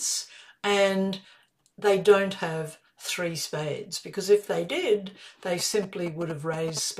and they don't have three spades because if they did, they simply would have raised